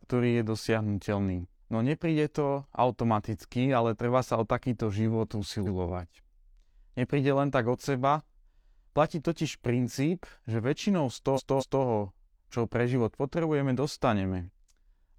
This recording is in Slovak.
ktorý je dosiahnutelný. No nepríde to automaticky, ale treba sa o takýto život usilovať. Nepríde len tak od seba. Platí totiž princíp, že väčšinou z toho, čo pre život potrebujeme, dostaneme